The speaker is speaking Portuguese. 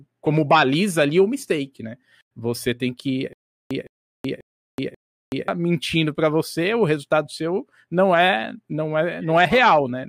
como baliza ali o mistake, né? Você tem que mentindo para você, o resultado seu não é não é não é real, né?